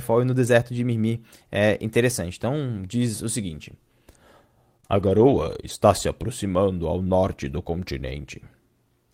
e no deserto de Mimir. É interessante. Então diz o seguinte: A garoa está se aproximando ao norte do continente.